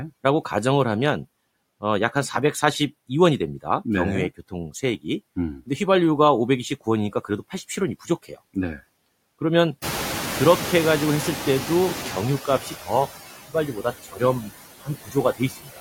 가정을 하면 어, 약한 442원이 됩니다. 네. 경유의 교통 세액이. 음. 근데 휘발유가 529원이니까 그래도 87원이 부족해요. 네. 그러면 그렇게 가지고 했을 때도 경유값이 더 휘발유보다 저렴 한 구조가 돼 있습니다.